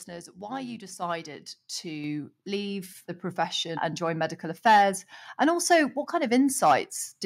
listeners why you decided to leave the profession and join medical affairs? And also, what kind of insights